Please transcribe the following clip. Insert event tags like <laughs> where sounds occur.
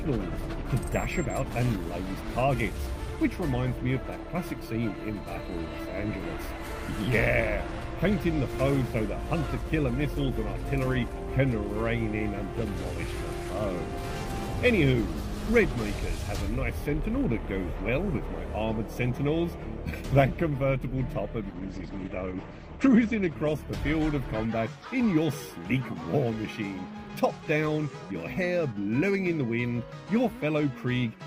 Sentinels to dash about and laze targets, which reminds me of that classic scene in Battle Los Angeles. Yeah, painting the foe so that hunter-killer missiles and artillery can rain in and demolish the foe. Anywho, Redmakers has a nice sentinel that goes well with my armoured sentinels. <laughs> that convertible top amuses me though. Cruising across the field of combat in your sleek war machine, top down, your hair blowing in the wind, your fellow Krieg